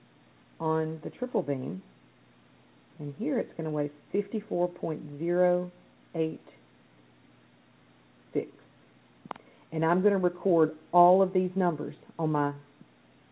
on the triple beam. And here it's going to weigh 54.08. and I'm going to record all of these numbers on my